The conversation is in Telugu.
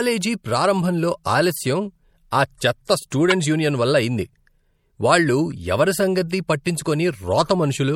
కాలేజీ ప్రారంభంలో ఆలస్యం ఆ చెత్త స్టూడెంట్స్ యూనియన్ వల్ల అయింది, వాళ్ళు ఎవరి సంగతి పట్టించుకోని రోత మనుషులు.